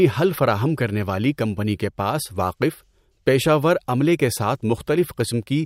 حل فراہم کرنے والی کمپنی کے پاس واقف، پیشہ ور عملے کے ساتھ مختلف قسم کی